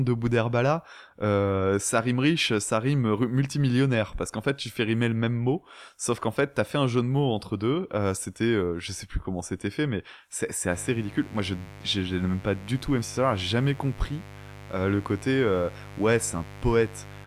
de euh, ça rime riche, ça rime multimillionnaire, parce qu'en fait tu fais rimer le même mot, sauf qu'en fait t'as fait un jeu de mots entre deux. c'était, je sais plus comment c'était fait, mais c'est assez ridicule. Moi, je, j'ai même pas du tout, même si j'ai jamais compris euh, le côté euh, ouais c'est un poète